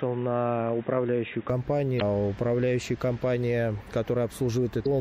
на управляющую компанию. Э, управляющая компания, которая обслуживает дом,